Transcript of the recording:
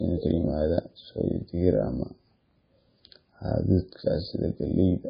oo ka yimaada soy, digir, ama hadhuudhka sida galleyda,